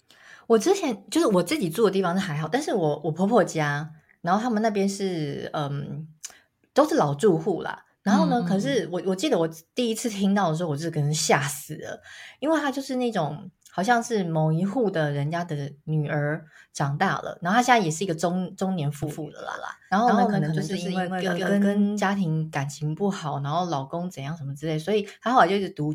我之前就是我自己住的地方是还好，但是我我婆婆家，然后他们那边是嗯都是老住户啦。然后呢，可是我我记得我第一次听到的时候，我是可能吓死了，因为他就是那种。好像是某一户的人家的女儿长大了，然后她现在也是一个中中年妇女了啦。然后呢，可能就是因为跟跟家庭感情不好，然后老公怎样什么之类，所以她后来就一直独